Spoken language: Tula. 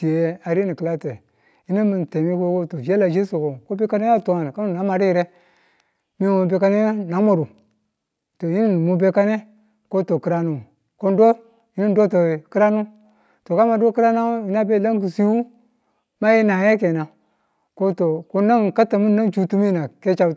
tii ye a ri ni ki̱late yine mi̱n temi ko to ko bekwada a to kano na madi yire me o me bekane na mudu to yini nu mu bekane ko to ki̱rang ko do yinu ng do ti ki̱rang to ka ma do kịrang, yinu a be a lan kiswi wu ma yi naye kenan ko to nan ka tịmị na chutumu yinang ke chabti